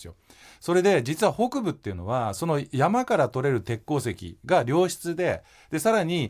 すよ。それで実は北部っていうのはその山から取れる鉄鉱石が良質ででさらに